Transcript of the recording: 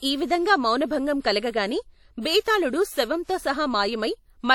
ఈ విధంగా మౌనభంగం కలగగానే, బేతాళుడు శవంతో సహా మాయమై,